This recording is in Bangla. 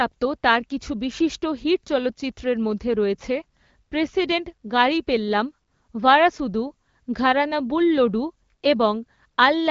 তার কিছু বিশিষ্ট হিট চলচ্চিত্রের মধ্যে রয়েছে প্রেসিডেন্ট গারি পেল্লাম, ভারাসুদু, ঘরানা বুল্লোডু এবং আল্লারি